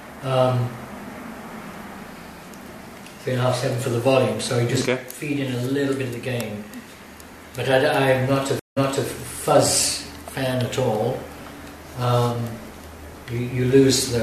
Um, three and a half, seven for the volume. So you just okay. feed in a little bit of the gain but I, am not a fuzz fan at all. Um, you, you, lose